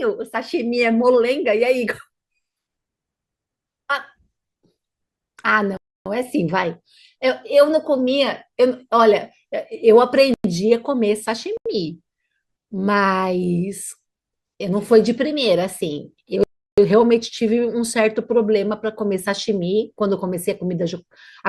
o sashimi é molenga. E aí? Ah, não, é assim, vai. Eu, eu não comia. eu- olha, eu aprendi a comer sashimi. Mas eu não foi de primeira, assim. Eu realmente tive um certo problema para comer sashimi quando eu comecei a, comida, ja- a